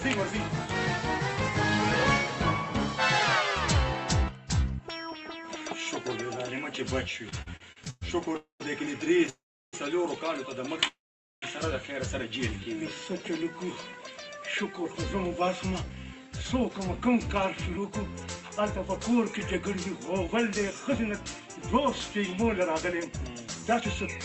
ورځي ورځي ورځي شکر دې ظالمه چې بچ شو شکر دې کې درې څلورو کالو ته د مخې سره د خیر سره جیل کې سچ لکو شکر خزم وباسمه څوک کوم کوم کار شروع کوم هلته په کور کې جګړې دي غوغل دی ښځې نه دوست چې مول راغلی یم داسې څه